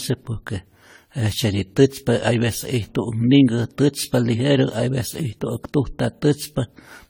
por que jejtzyeti tätzpa, hay vece ijtuäk ninhkä tätzpa lijeru, hay vece ijtuäk tuj nta tätzpa,